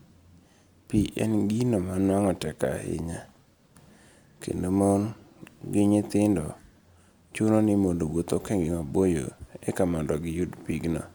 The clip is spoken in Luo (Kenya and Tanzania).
pi en gino ma nwango' tek ahinya, kendo mon gi nyithindo chunoni mondo wuothi okenge maboyo eka mondo giyud pigno.